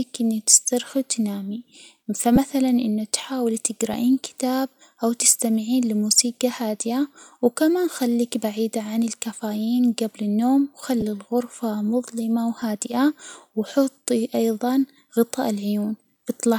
إنك تسترخي وتنامي، فمثلاً إنك تحاولي تجرأين كتاب أو تستمعين لموسيقى هادئة، وكمان خليكِ بعيدة عن الكافيين جبل النوم، وخلي الغرفة مظلمة وهادئة، وحطي أيضًا غطاء العيون،